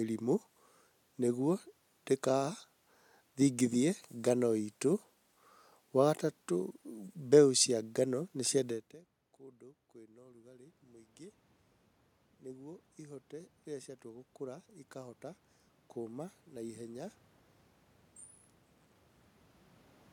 mĩrimũ nĩguo ndĩkathingithie ngano itũ. Wa gatatũ mbeũ cia ngano nĩ ciendete kũndũ kwĩnorugarĩ mũingĩ, nĩguo ihote, rĩrĩa ciatua gũkũra ikahota kũũma naihenya Pause.